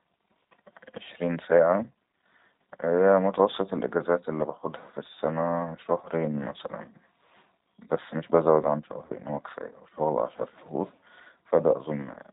عشرين ساعة متوسط الاجازات مثلن اللي بخدها في السنه شهرين مثلن بس مش بزود عن شهرين مثلا شهر لعشر شهور فدا اظن